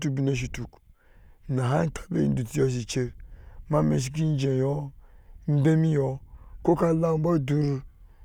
ubenyɔɔ sutik enaheŋ taba duto yɔɔ shi cher amma mi ki jenyɔɔ shi cher mɛ bemi yɔɔ koka allow bɔɔ dor